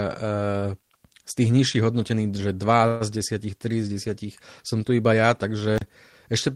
uh z tých nižších hodnotených, že 2 z 10, 3 z 10 som tu iba ja, takže ešte